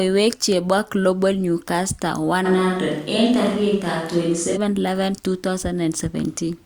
chebo Global Newsbeat 100 27/11/2017.